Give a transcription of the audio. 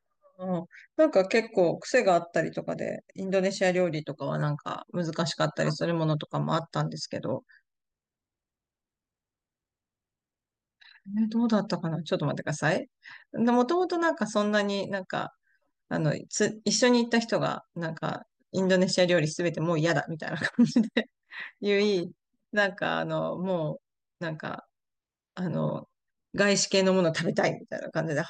うん、なんか結構癖があったりとかで、インドネシア料理とかはなんか難しかったりするものとかもあったんですけど、え、どうだったかなちょっと待ってください。でもともとなんかそんなになんか、あの、つ、一緒に行った人がなんかインドネシア料理すべてもう嫌だみたいな感じで 言い、なんかあの、もうなんかあの、外資系のものを食べたいみたいな感じで、ハ